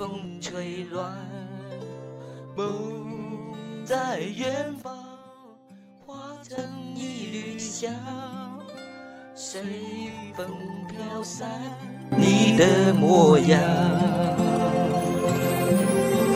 风吹乱。梦在远方，化成一缕香，随风飘散，你的模样。